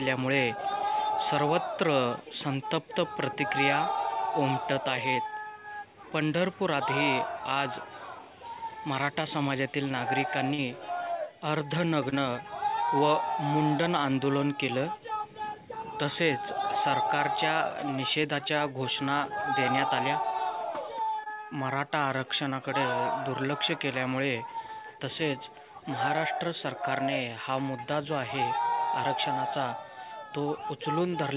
केल्यामुळे सर्वत्र संतप्त प्रतिक्रिया उमटत आहेत पंढरपुरातही आज मराठा समाजातील नागरिकांनी अर्धनग्न व मुंडन आंदोलन केलं तसेच सरकारच्या निषेधाच्या घोषणा देण्यात आल्या मराठा आरक्षणाकडे दुर्लक्ष केल्यामुळे तसेच महाराष्ट्र सरकारने हा मुद्दा जो आहे आरक्षणाचा तो उचलून धरल्या